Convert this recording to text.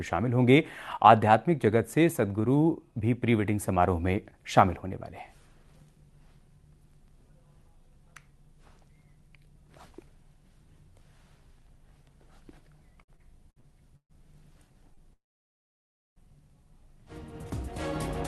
भी शामिल होंगे आध्यात्मिक जगत से सदगुरु भी प्री वेडिंग समारोह में शामिल होने वाले हैं